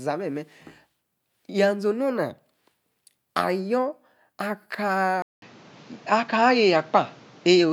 memer, yazee, oh nu-na, ayor akaa, aka, ayie, ya kpa, ni